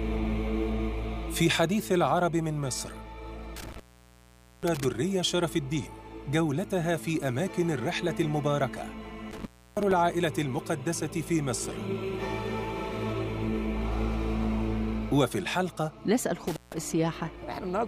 في حديث العرب من مصر درية شرف الدين جولتها في أماكن الرحلة المباركة العائلة المقدسة في مصر وفي الحلقة نسأل خبراء السياحة احنا النهاردة